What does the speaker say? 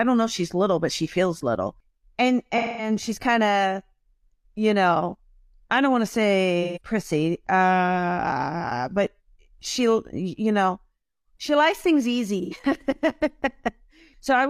don't know, she's little, but she feels little, and and she's kind of, you know, I don't want to say prissy, uh, but she, you know, she likes things easy. so I